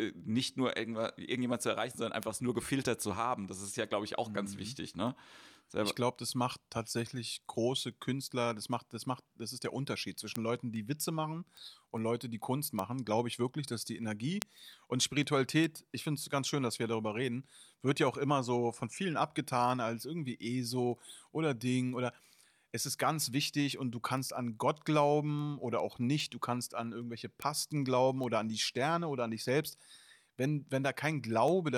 äh, nicht nur irgendjemand zu erreichen, sondern einfach nur gefiltert zu haben. Das ist ja, glaube ich, auch mhm. ganz wichtig. Ne? Ich glaube, das macht tatsächlich große Künstler, das macht, das macht, das ist der Unterschied zwischen Leuten, die Witze machen und Leute, die Kunst machen, glaube ich wirklich, dass die Energie und Spiritualität, ich finde es ganz schön, dass wir darüber reden, wird ja auch immer so von vielen abgetan als irgendwie ESO oder Ding oder es ist ganz wichtig und du kannst an Gott glauben oder auch nicht, du kannst an irgendwelche Pasten glauben oder an die Sterne oder an dich selbst. Wenn, wenn da kein Glaube